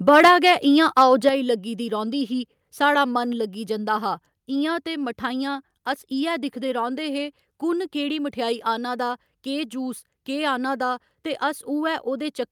बड़ा गै इ'यां आओ जाई लग्गी दी रौंह्दी ही साढ़ा मन लग्गी जंदा हा इ'यां ते मठाइयां अस इ'यै दिखदे रौंह्दे हे कु'न केह्ड़ी मठेआई आह्न्ना दा केह् जूस केह् आह्न्ना दा ते अस उ'ऐ ओह्दे